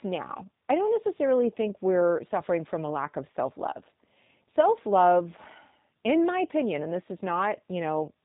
now I don't necessarily think we're suffering from a lack of self love. Self love, in my opinion, and this is not, you know,